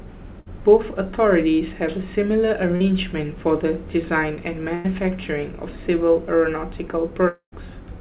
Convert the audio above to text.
both authorities have a similar arrangement for the design and manufacturing of civil aeronautical products